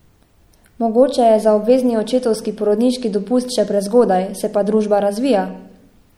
Mogoče je za obvezni očetovski porodniški dopust še prezgodaj, se pa družba razvija.